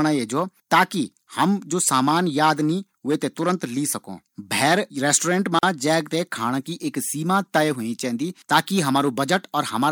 बणाये जौ, भैर रेस्टोरेंट मा जैक ते खाना खाण की एक सीमा तय होइ चैन्दी।